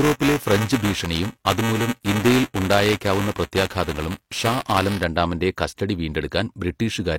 യൂറോപ്പിലെ ഫ്രഞ്ച് ഭീഷണിയും അതുമൂലം ഇന്ത്യയിൽ ഉണ്ടായേക്കാവുന്ന പ്രത്യാഘാതങ്ങളും ഷാ ആലം രണ്ടാമന്റെ കസ്റ്റഡി വീണ്ടെടുക്കാൻ ബ്രിട്ടീഷുകാരെ